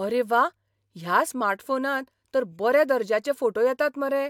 आरे वाह! ह्या स्मार्टफोनार तर बऱ्या दर्ज्याचे फोटो येतात मरे.